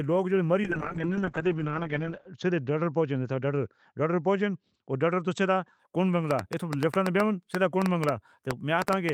لوگ مری تو نہ گنا نہ کتے بھی نہ نہ گنے سیدھا ڈر پہنچا تھا۔ ڈر ڈر پہنچنے اور ڈر تو سیدھا کون بغل لفٹ سے کون بغل میں آتا ہے